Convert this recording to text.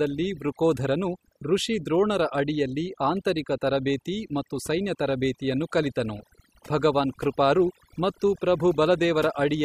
ವೃಕೋಧರನು, ರುಷಿ ದ್ರೋಣರ ಅಡಿಯಲ್ಲಿ ಆಂತರಿಕ ತರಬೇತಿ ಮತ್ತು ಸೈನ್ಯ ತರಬೇತಿಯನ್ನು ಕಲಿತನು, ಭಗವಾನ್ ಕೃಪಾರು ಮತ್ತು ಪ್ರಭು ಬಲದೇವರ